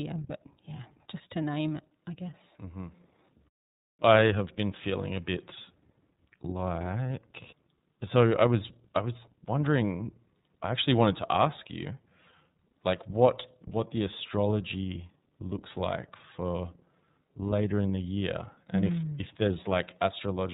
But yeah, just to name it. I guess. Mm-hmm. I have been feeling a bit like so I was I was wondering I actually wanted to ask you like what what the astrology looks like for later in the year and mm. if if there's like astrological